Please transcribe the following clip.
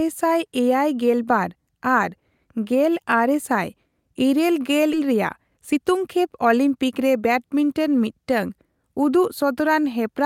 ᱮᱭᱟᱭᱜᱮᱞᱵᱟᱨ ᱟᱨ ᱜᱮᱞᱟᱨᱮᱥᱟᱭ ᱤᱨᱟᱹᱞᱜᱮᱞ ᱨᱮᱭᱟᱜ ᱥᱤᱛᱩᱝᱠᱷᱮᱯ ᱚᱞᱤᱢᱯᱤᱠ ᱨᱮ ᱵᱮᱰᱢᱤᱱᱴᱚᱱ ᱢᱤᱫᱴᱟᱝ ᱩᱫᱩᱜ ᱥᱚᱫᱚᱨᱟᱱ ᱦᱮᱯᱨᱟᱣ